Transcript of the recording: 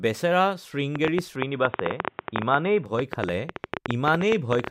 বেচেৰা শৃংগেৰী শ্ৰীনিবাসে ইমানেই ভয় খালে, ইমানেই ভয়